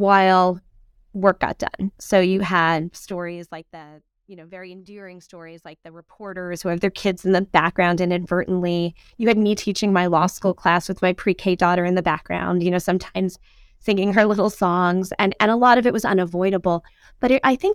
while work got done. So you had stories like the, you know, very endearing stories like the reporters who have their kids in the background inadvertently. You had me teaching my law school class with my pre K daughter in the background, you know, sometimes singing her little songs. And, and a lot of it was unavoidable. But it, I think